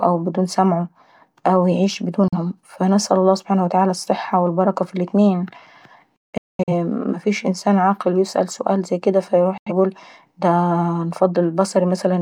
او من دون سمعه، أو يعيش بدونهم. فنسال الله سبحانه وتعالى الصحة والبركة ف الاتنين. ايييه مفيش انسانا عاقل يتسال سؤال زي دي فيروح يقول انا نفضل نعيش من غير سمعي او